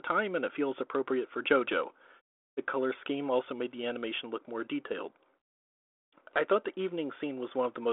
time, and it feels appropriate for JoJo. The color scheme also made the animation look more detailed. I thought the evening scene was one of the